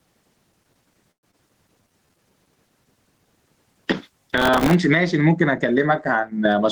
آه ممكن ماشي ممكن اكلمك عن